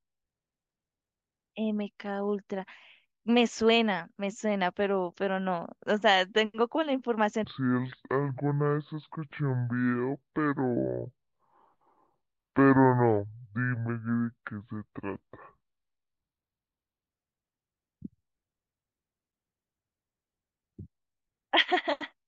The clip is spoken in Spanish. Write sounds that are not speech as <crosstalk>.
MK Ultra. Me suena, me suena, pero, pero no. O sea, tengo como la información. Si alguna vez escuché un video, pero, pero no. Dime de qué se trata. <laughs>